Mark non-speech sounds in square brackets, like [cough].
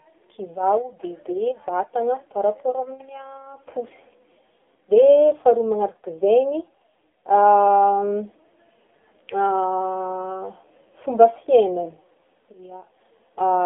kivà ho bebe vatana rapport amy [hesitation] posy, dia faharoa manaraky zegny, [hesitation] fomba fiainagny,